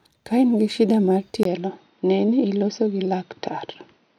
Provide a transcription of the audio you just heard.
ka in gi shida mar tielo, ne ni iloso gi laktar